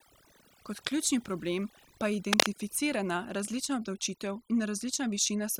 Kot ključni problem pa je identificirana različna obdavčitev in različna višina